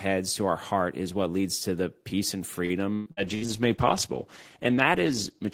heads to our heart is what leads to the peace and freedom that Jesus made possible. And that is